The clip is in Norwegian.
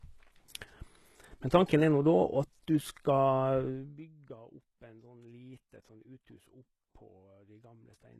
Men tanken er nå da at du skal bygge opp en sånn lite et sånt uthus oppå de gamle